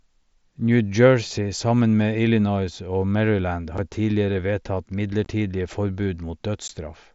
New Jersey, sammen med Illinois og Maryland, har tidligere vedtatt midlertidige forbud mot dødsstraff.